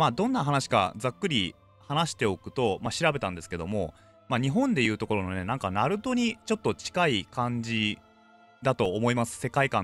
まあ、どんな話かざっくり話しておくと、まあ、調べたんですけども、まあ、日本でいうところのね、なんかナルトにちょっと近い感じだと思います。世界観